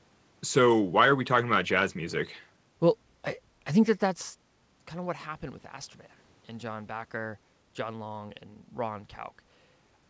So, why are we talking about jazz music? Well, I, I think that that's kind of what happened with Astroman and John Bachar, John Long, and Ron Kauk.